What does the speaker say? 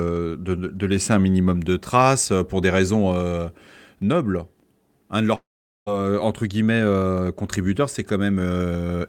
de, laisser un minimum de traces euh, pour des raisons euh, nobles. Un de leurs entre guillemets, contributeurs, c'est quand même